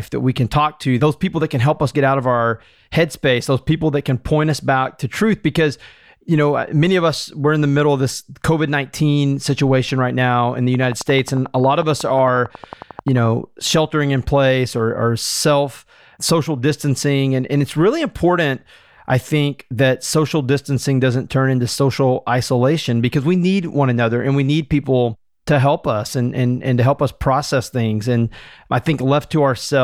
that we can talk to, those people that can help us get out of our headspace, those people that can point us back to truth. Because, you know, many of us, we're in the middle of this COVID 19 situation right now in the United States. And a lot of us are, you know, sheltering in place or, or self social distancing. And, and it's really important. I think that social distancing doesn't turn into social isolation because we need one another and we need people to help us and, and, and to help us process things. And I think left to ourselves